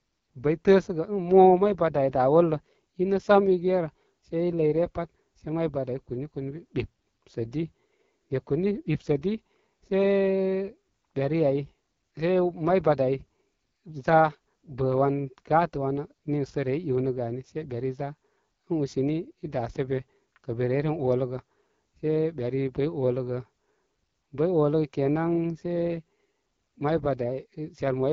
batuny tə'ə'səgə, mo may badə ai da worlə i nə' sam i gerə sai i ləy ryə pat sə may badə ai kuni kun ən bi ɓip sə di de kuni ɓip sə di se beri ai se may ɓadə ai za bə wan gatə wanə niisə rey iwnəgə ani sai beri za ən usini i da si be kə be rey ren oləgə se beri bəy oləgə bəy oləgə kenan se may badə ai, shyarmu ai